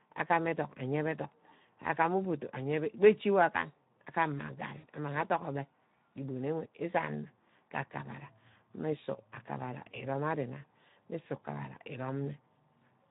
agam ethok ayembe ethok. agam orbodor ayembe mbaí íchí wor agam. agam mma garríamang aduro beh ke îbon-wor ísanma ke akíbaha mmusu akabaha erome aríˈnna mmeˈsu akabaha Êrom nine